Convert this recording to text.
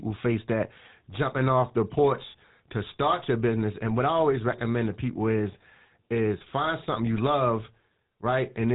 people face that jumping off the porch to start your business. And what I always recommend to people is is find something you love, right? And